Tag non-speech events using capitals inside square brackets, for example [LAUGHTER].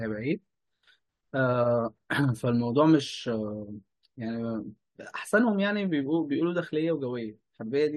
هيبقى ايه آه، [CLEARS THROAT] فالموضوع مش آه، يعني احسنهم يعني بيبقوا بيقولوا داخليه وجويه الحربيه دي